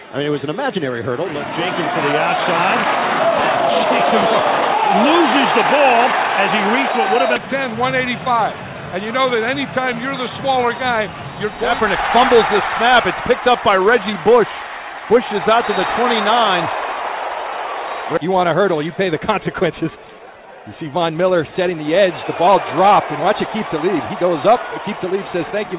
I mean, it was an imaginary hurdle. Jenkins to the outside. Jenkins loses the ball as he reached what would have been 10, 185. And you know that anytime you're the smaller guy, you're going. Kaepernick fumbles the snap. It's picked up by Reggie Bush. Bush is out to the 29. You want a hurdle, you pay the consequences. You see Von Miller setting the edge. The ball dropped, and watch Aqib Talib. He goes up. Aqib Talib says, Thank you